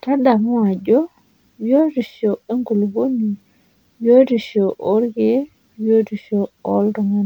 Tadamu ajo; Biotisho enkulukuoni, biotisho oorkiek biotisho ooltung'ana.